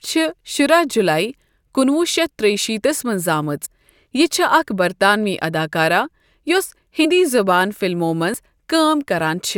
چھےٚ شُراہ جولایی کُنہٕ وُہ شتھ تریِہ شیٖتس منٛز زامٕژ، یہِ چھےٚ اکھ برطانوی اداکارہ یۄس ہِنٛدی زبان فلمَو منٛز کٲم کران چھِ۔